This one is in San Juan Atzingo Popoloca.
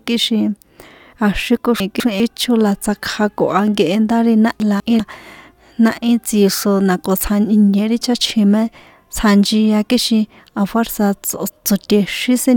kixin axín koxríhi̱n kícho la tsákja koha nkehe ndá ri náhí la náhí tsixro na ko tsja ìnie ri cháchjin mé tsjanchia kixin afuérza̱ tso tsoṭèxin sin